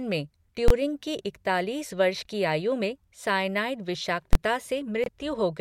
में, ट्यूरिंग की इकतालीस वर्ष की आयु में साइनाइड विषाक्तता से मृत्यु हो